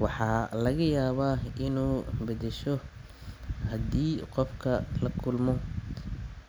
waxa laga yaabaa inuu ka baxo